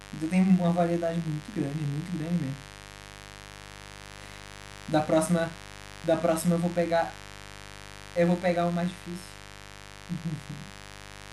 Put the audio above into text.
então tem uma variedade muito grande, muito grande mesmo. Da próxima, da próxima eu vou pegar, eu vou pegar o mais difícil,